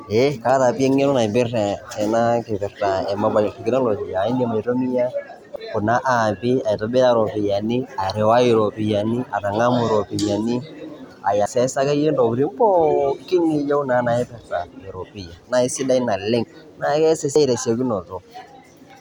Eeh kaata pii eng'eno naipirta ena kipirta e mobile technology a indim aitumia kuna aapi, aitobira iropiani, airiwai iropiani, atang'amu iropiani, aiaccessa akeye ntokitin pookin ino naa naipirta eropia nae sidai naleng' naake ees esia te siokinoto.